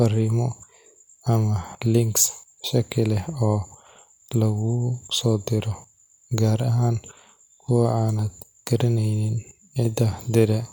fariimo ama links shaki leh oo lagugu soo diro, gaar ahaan kuwa aanad garanayn cidda diray.